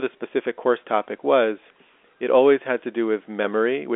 the specific course topic was, it always had to do with memory,